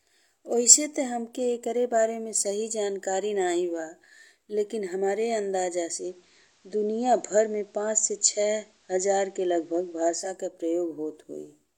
वैसे ते हमके ईकरे बारे में सही जानकारी नाहीं बा, लेकिन हमारे अंदाजा से दुनिया भर में पाँच से छः हजार के लगभग भाषा के प्रयोग होत होई।